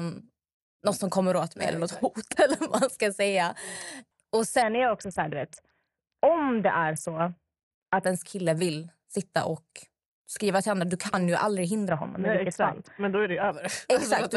något som kommer åt mig eller något hot eller vad man ska säga. Och sen är jag också så här, du vet, om det är så att ens kille vill sitta och skriva till andra, du kan ju aldrig hindra honom Nej, i exakt. fall. Men då är det ju över. Exakt, alltså,